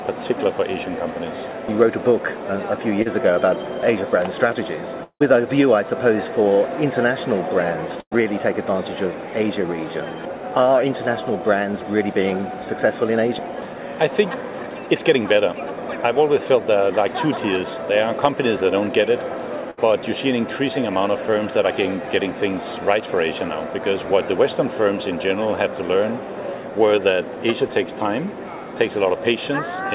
particular for Asian companies. You wrote a book uh, a few years ago about Asia brand strategies, with a view, I suppose, for international brands to really take advantage of Asia regions. Are international brands really being successful in Asia? I think it's getting better. I've always felt there are like two tiers. There are companies that don't get it, but you see an increasing amount of firms that are getting, getting things right for Asia now, because what the Western firms in general had to learn were that Asia takes time, takes a lot of patience, and